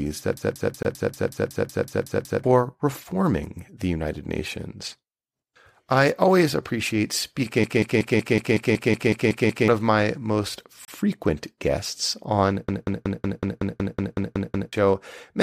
that for reforming the United Nations. I always appreciate speaking of my most frequent guests on show